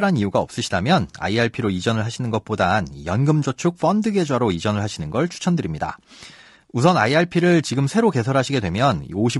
이유가 없으시다면 IRP로 이전을 하시는 것보단 연금저축 펀드 계좌로 이전을 하시는 걸 추천드립니다. 우선 IRP를 지금 새로 개설하시게 되면